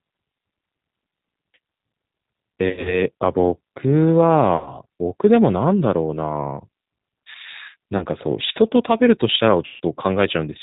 えー、あ、僕は、僕でもなんだろうな。なかそう、人と食べるとしたらをと考えちゃうんです